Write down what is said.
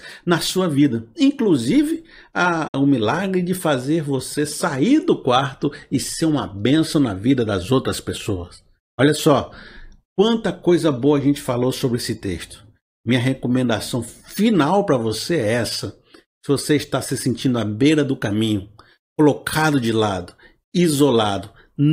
na sua vida, inclusive a, o milagre de fazer você sair do quarto e ser uma bênção na vida das outras pessoas. Olha só, quanta coisa boa a gente falou sobre esse texto. Minha recomendação final para você é essa. Se você está se sentindo à beira do caminho, colocado de lado, isolado,